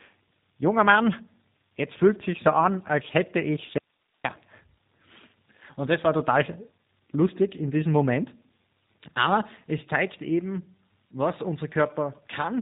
junger Mann, jetzt fühlt sich so an, als hätte ich sechs Finger. Und das war total lustig in diesem Moment, aber es zeigt eben, was unser Körper kann